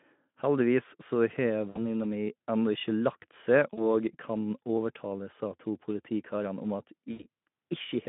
Heldigvis så har venninna mi enda ikke lagt seg, og kan overtale disse to politikarene om at jeg ikke